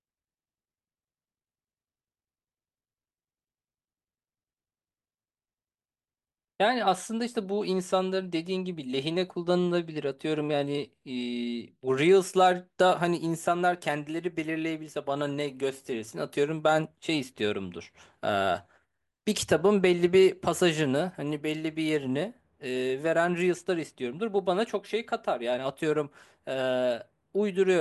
Yani aslında işte bu insanların dediğin gibi lehine kullanılabilir. Atıyorum yani e, bu Reels'larda hani insanlar kendileri belirleyebilse bana ne gösterilsin Atıyorum ben şey istiyorumdur. Ee, bir kitabın belli bir pasajını hani belli bir yerini e, veren Reels'lar istiyorumdur. Bu bana çok şey katar. Yani atıyorum e, uyduruyorum